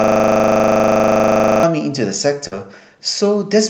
coming into the sector so that's